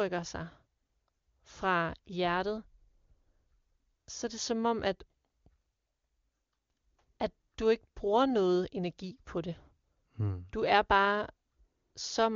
sig fra hjertet, så er det som om, at du ikke bruger noget energi på det. Mm. Du er bare så